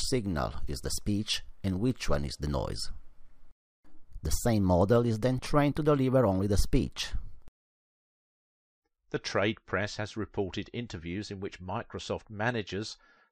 signal is the speech and which one is the noise. The same model is then trained to deliver only the speech. The trade press has reported interviews in which Microsoft managers